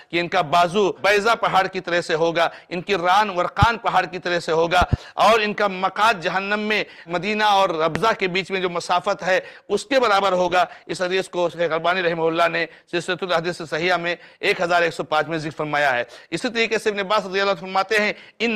कि इनका बाजू बैजा पहाड़ की तरह से होगा इनकी रान वरकान पहाड़ की तरह से होगा और इनका मकाद जहन्नम में मदीना और रबजा के बीच में जो मसाफत है उसके बराबर होगा इस हदीस को शेख अलबानी रहमल्ला ने सिलसिलत हदीस सही में एक हज़ार एक सौ पाँच में जिक्र फरमाया है इसी तरीके से इबास रजील फरमाते हैं इन